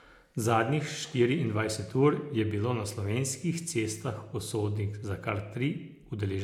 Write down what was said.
Zadnjih štiriindvajset ur je bilo na slovenskih cestah usodnih za kar tri